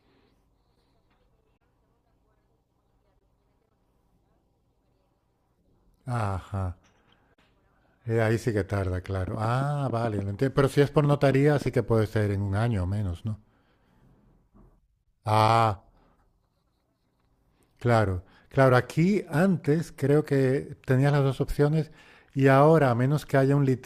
Ajá. Eh, ahí sí que tarda, claro. Ah, vale, lo entiendo. Pero si es por notaría, sí que puede ser en un año o menos, ¿no? Ah, Claro, claro, aquí antes creo que tenías las dos opciones y ahora, a menos que haya un